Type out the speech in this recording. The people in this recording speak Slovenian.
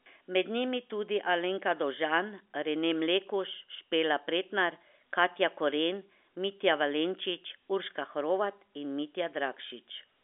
Med njimi tudi Alenka Dovžan, Rene Mlekuž, Špela Pretnar, Katja Koren, Mitja Valenčič, Urška Hrovat in Mitja Dragšič.